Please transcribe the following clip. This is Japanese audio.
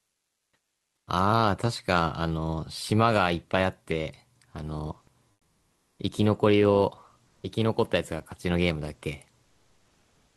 ああー、確か、あの、島がいっぱいあって、あの、生き残りを、生き残ったやつが勝ちのゲームだっけ